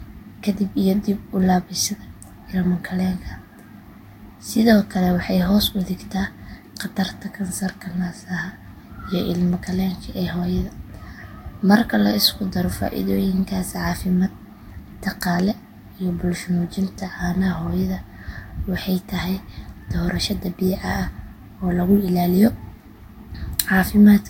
kadib iyo dib u laabashada ilmo galeenka. Sidoo kale waxay hoos u dhigtaa khatarta kansarka naasaha iyo ilmagaleenka ee hooyada. Marka la isku daro faa’iidooyinkaasi caafimaad, dhaqaale iyo bulsho nuujinta caanaha hooyada waxay tahay doorasho dabiici ah oo lagu ilaaliyo caafimaadka